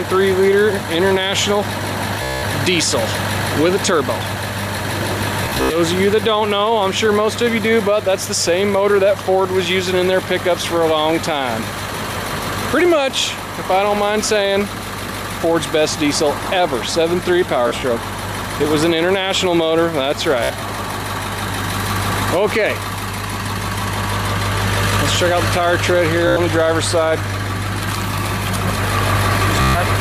liter international diesel with a turbo. For those of you that don't know, I'm sure most of you do, but that's the same motor that Ford was using in their pickups for a long time pretty much, if I don't mind saying, Ford's best diesel ever, 7.3 power stroke. It was an international motor, that's right. Okay, let's check out the tire tread here on the driver's side. Just got